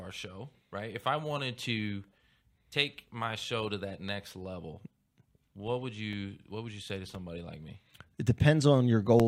our show, right? If I wanted to take my show to that next level, what would you what would you say to somebody like me? It depends on your goals